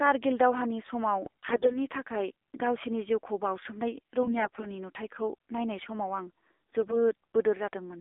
कार्गिल दावहानि समाव हादोरनि थाखाय गावसिनि जिउखौ बावसोमनाय रौनियाफोरनि नुथाइफोरखौ नायनाय समाव आं दुखुजों बोदोर जादोंमोन।